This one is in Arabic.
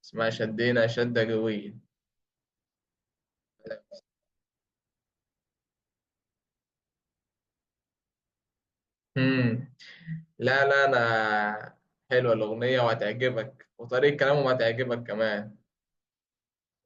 اسمها شدينا شدة قوية مم. لا لا أنا حلوة الأغنية وهتعجبك وطريقة كلامهم هتعجبك كمان